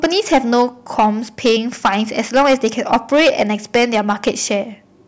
companies have no qualms paying fines as long as they can operate and expand their market share